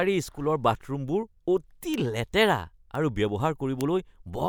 স্কুলৰ বাথৰূমবোৰ অতি লেতেৰা আৰু ব্যৱহাৰ কৰিবলৈ